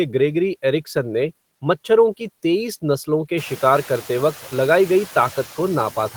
Gregory Erickson ने, मच्छरों की तेईस नस्लों के शिकार करते वक़्त लगाई गई ताक़त को नापा